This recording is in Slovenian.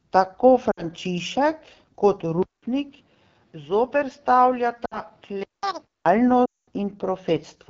Tako Frančišek kot Rupnik zoperstavljata klerikalnost in profetstvo.